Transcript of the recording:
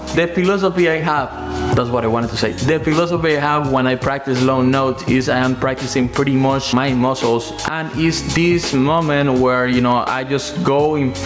The philosophy I have, that's what I wanted to say. The philosophy I have when I practice long notes is I am practicing pretty much my muscles and it's this moment where, you know, I just go in